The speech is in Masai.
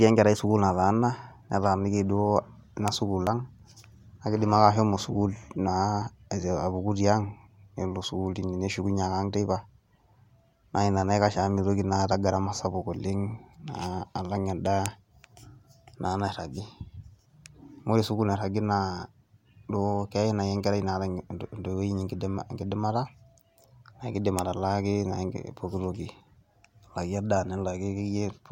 enkerai sukul nataana , netaaniki duo ena sukul ang , naa kidim ake ashomo sukul naa apuku tiang nelo sukul teine neshukunye ake ang teipa , naa inanaikash amu mitoki naa ata garama sapuk oleng naa alang enda nairagi . Amu wore sukul nairagi naa , keyai duo enkerai naata intoiwoi enye enkidimata amu kidim atalaaki naa pookitoki ,nelaaki endaa nelaaki akeyie